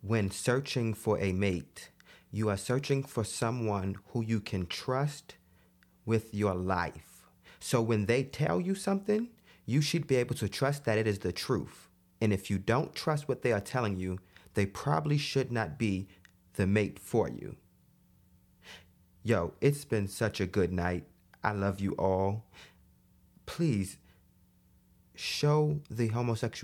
when searching for a mate, you are searching for someone who you can trust with your life so when they tell you something, you should be able to trust that it is the truth. And if you don't trust what they are telling you, they probably should not be the mate for you. Yo, it's been such a good night. I love you all. Please show the homosexual